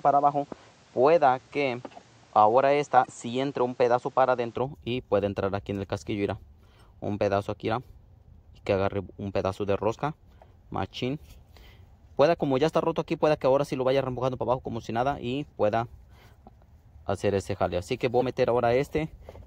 para abajo pueda que Ahora esta, si entra un pedazo para adentro y puede entrar aquí en el casquillo, irá. Un pedazo aquí, irá. Y que agarre un pedazo de rosca. Machín. Pueda, como ya está roto aquí, pueda que ahora si lo vaya remolcando para abajo como si nada y pueda hacer ese jaleo. Así que voy a meter ahora este.